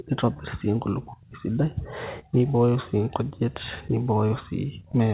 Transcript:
neitobir sii enkulukuoni sidai neibooyo sii inkujit nibooyo sii meya